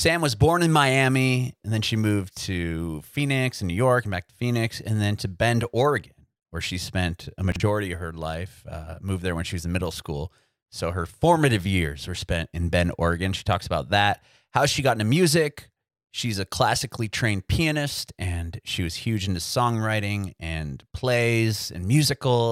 Sam was born in Miami, and then she moved to Phoenix and New York, and back to Phoenix, and then to Bend, Oregon, where she spent a majority of her life. Uh, moved there when she was in middle school, so her formative years were spent in Bend, Oregon. She talks about that, how she got into music, She's a classically trained pianist and she was huge into songwriting and plays and musicals.